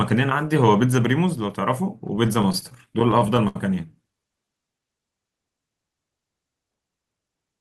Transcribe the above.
مكانين عندي هو بيتزا بريموز لو تعرفه وبيتزا ماستر دول افضل مكانين